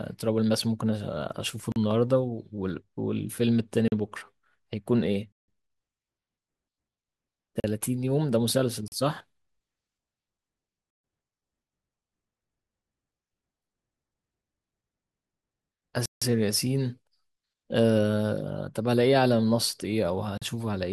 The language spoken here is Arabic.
آه، تراب الماس ممكن أش- أشوفه النهاردة وال... والفيلم التاني بكرة هيكون إيه؟ 30 يوم ده مسلسل صح؟ آسر ياسين آه... طب هلاقيه على منصة إيه أو هشوفه على